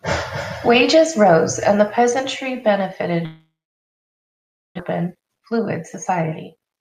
Wages rose, and the peasantry benefited open, fluid society.